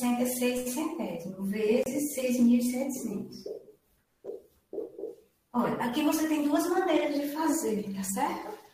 é 6 centésimos, vezes 6.700. Olha, aqui você tem duas maneiras de fazer, tá certo?